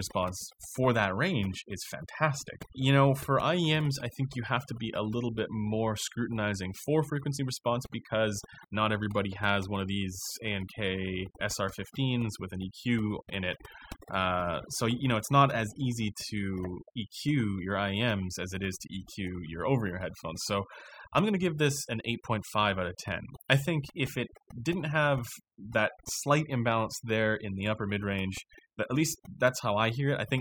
response for that range is fantastic. You know, for IEMs, I think you have to be a little bit more scrutinizing for frequency response because not everybody has one of these A&K SR15s with an EQ in it. Uh, so you know it's not as easy to EQ your IEMs as it is to EQ your over-ear headphones. So I'm gonna give this an 8.5 out of 10. I think if it didn't have that slight imbalance there in the upper mid range. That at least that's how I hear it. I think